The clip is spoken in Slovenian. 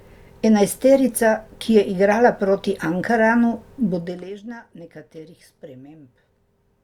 Enajsterica, ki je igrala proti Ankaranu, bo deležna nekaterih sprememb.